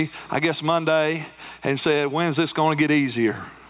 I guess Monday, and said, When's this going to get easier?